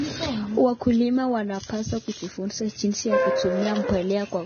Wakulima wanapaswa kujifunza jinsi ya kutumia mbolea kwa